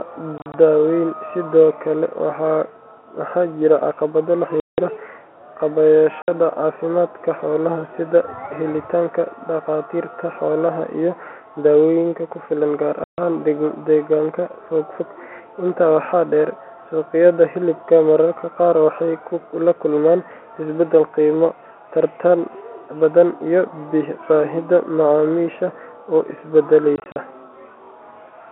daaweyn. Sidoo kale, waxaa jira caqabado la xiriira kaabayaasha caafimaadka xoolaha, sida helitaanka dhakhaatiirta xoolaha iyo daawooyinka ku filan, gaar ahaan deegaanada fogfog. Intaa waxaa dheer, suqyada hilibka mararka qaar waxay la kulmaan isbeddel qiimo, tartan badan, iyo baahida macaamiisha oo isbeddelaysa.